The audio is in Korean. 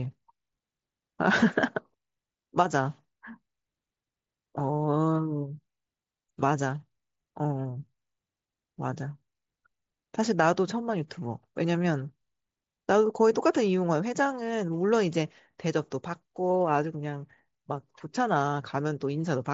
맞아. 어, 맞아. 어, 맞아. 사실 나도 천만 유튜버. 왜냐면, 나도 거의 똑같은 이유인 거야. 회장은 물론 이제 대접도 받고 아주 그냥 막 좋잖아. 가면 또 인사도